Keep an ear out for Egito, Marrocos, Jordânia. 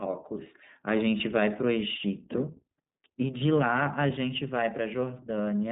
Marrocos, a gente vai para o Egito e de lá a gente vai para Jordânia